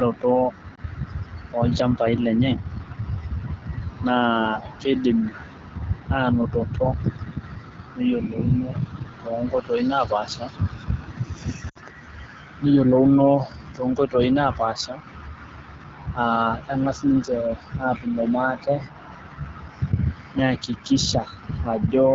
oo ichambai lenye, naa kidim anototo neyiolouno too nkoitoi naa pasha , aa keng'as niche aatumo maate neyakikisha ajo